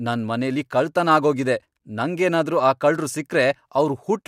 ನನ್ ಮನೆಲಿ ಕಳ್ತನ ಆಗೋಗಿದೆ, ನಂಗ್ ಏನಾದ್ರೂ ಆ ಕಳ್ರು ಸಿಕ್ರೆ ಅವ್ರ್ ಹುಟ್ಲಿಲ್ಲ